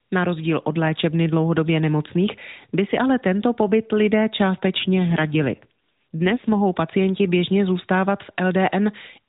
Na rozdíl od léčebny dlouhodobě nemocných by si ale tento pobyt lidé částečně hradili – dnes mohou pacienti běžně zůstávat v LDN